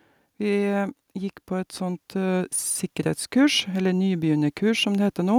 Vi gikk på et sånt sikkerhetskurs, eller nybegynnerkurs som det heter nå.